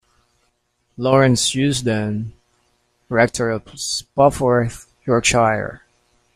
Laurence Eusden, rector of Spofforth, Yorkshire.